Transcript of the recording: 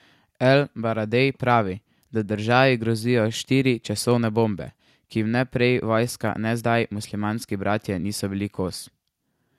El Baradej pravi, da državi grozijo štiri časovne bombe, ki jim ne prej vojska ne zdaj Muslimanski bratje niso bili kos.